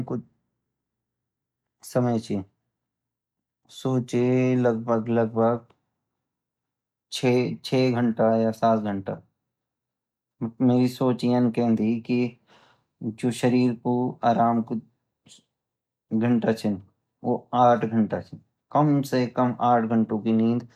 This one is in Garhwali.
को समय चे सो जे लगभग लगभग छ घंटा या सात घंटा मैं ये सोचियन केन्डी जो शरीर को आराम को घंटा चीन वो आठ घंटा चीन काम साई काम सात घण्टा का नींद